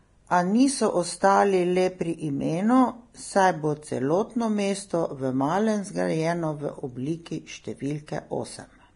A niso ostali le pri imenu, saj bo celotno mesto v malem zgrajeno v obliki številke osem.